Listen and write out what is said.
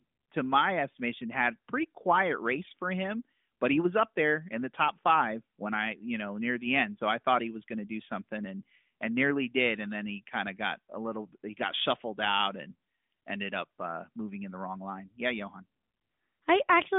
to my estimation, had pretty quiet race for him, but he was up there in the top five when I, you know, near the end. So I thought he was going to do something and, and nearly did. And then he kind of got a little, he got shuffled out and ended up uh, moving in the wrong line. Yeah, Johan. I actually